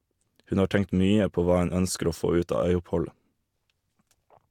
Hun har tenkt mye på hva hun ønsker å få ut av øyoppholdet.